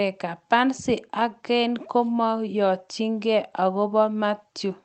pency ak kane komoyonchin akobo Mathew.